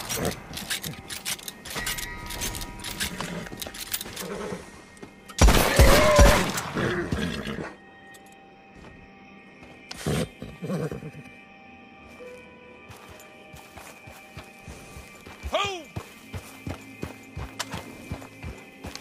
Yeah.